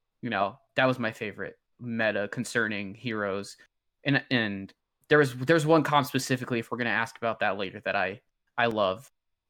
you know that was my favorite meta concerning heroes and and there was there's one comp specifically if we're going to ask about that later that i i love